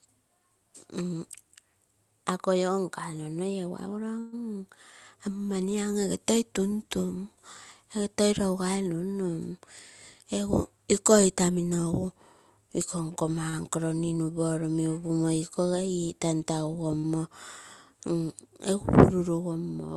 akoi ogo nkame nonoi egu aguro amo mani amo epe toi tuntun toi lougai nunnun. Egu iko itamino nkoma uncle ninu porumi upumo igikoge tantogugomo epu